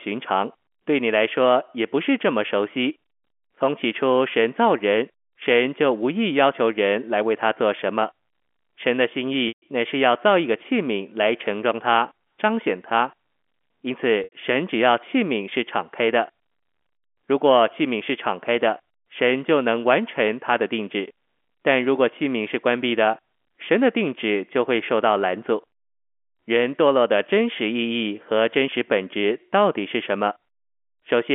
寻常。对你来说也不是这么熟悉。从起初神造人，神就无意要求人来为他做什么。神的心意乃是要造一个器皿来盛装它，彰显它。因此，神只要器皿是敞开的。如果器皿是敞开的，神就能完成他的定制；但如果器皿是关闭的，神的定制就会受到拦阻。人堕落的真实意义和真实本质到底是什么？首